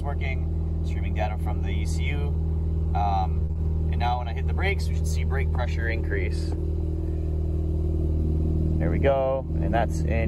working, streaming data from the ECU. Um, and now when I hit the brakes, we should see brake pressure increase. There we go, and that's in